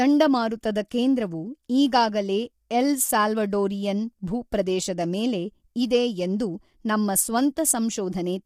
ಚಂಡಮಾರುತದ ಕೇಂದ್ರವು ಈಗಾಗಲೇ ಎಲ್ ಸಾಲ್ವಡೋರಿಯನ್ ಭೂಪ್ರದೇಶದ ಮೇಲೆ ಇದೆ ಎಂದು ನಮ್ಮ ಸ್ವಂತ ಸಂಶೋಧನೆ